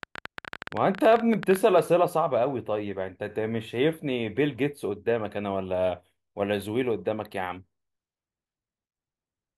وانت يا ابني بتسأل اسئله صعبه قوي طيب يعني انت انت مش شايفني بيل جيتس قدامك انا ولا ولا زويل قدامك يا عم